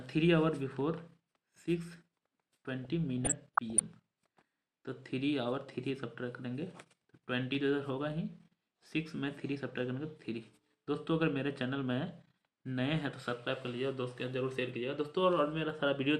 three hour before six twenty minute PM तो three hour three subtract करेंगे तो twenty तो इधर होगा ही सिक्स में थ्री सब्ट्रैक करेंगे थ्री तो दोस्तों अगर मेरे चैनल में नए हैं तो सब्सक्राइब कर लीजिए और दोस्त के जरूर शेयर कीजिएगा दोस्तों और, और मेरा सारा वीडियो